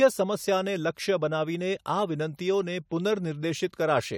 સમસ્યાને લક્ષ્ય બનાવીને આ વિનંતીઓને પુનર્નિર્દેશિત કરો.